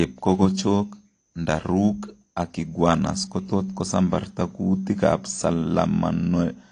Chepkokochok, ndarook ak iguanas kotot kosambarta kuutik ab salamonella